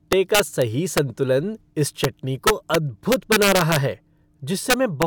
खट्टे का सही संतुलन इस चटनी को अद्भुत बना रहा है जिससे मैं